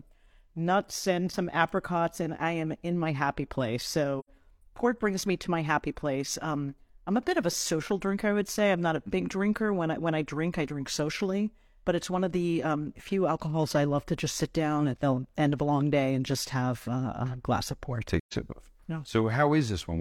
nuts and some apricots, and I am in my happy place. So port brings me to my happy place. Um, I'm a bit of a social drinker, I would say. I'm not a big drinker. When I when I drink, I drink socially, but it's one of the um, few alcohols I love to just sit down at the end of a long day and just have uh, a glass of port. Take sip of. No. So how is this one?